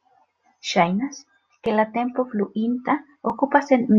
Ŝajnas, ke la tempo fluinta okupas en